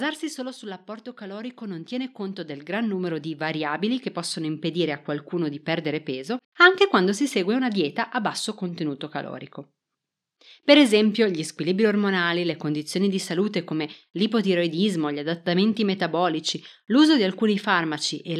Basarsi solo sull'apporto calorico non tiene conto del gran numero di variabili che possono impedire a qualcuno di perdere peso anche quando si segue una dieta a basso contenuto calorico. Per esempio, gli squilibri ormonali, le condizioni di salute come l'ipotiroidismo, gli adattamenti metabolici, l'uso di alcuni farmaci e